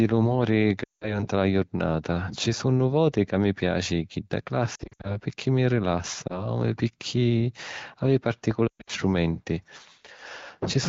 di l'umuri ca nta la jurnata. Ci sunnu voti ca mi piaci chidda clàssica picchì mi rilassa o picchì havi particulari strumenti. Ci